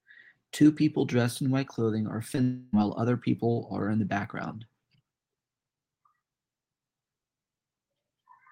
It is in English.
Two people dressed in white clothing are fencing while other people are in the background.